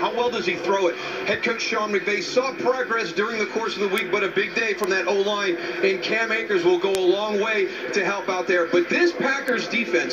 How well does he throw it? Head coach Sean McVay saw progress during the course of the week, but a big day from that O-line, and Cam Akers will go a long way to help out there. But this Packers defense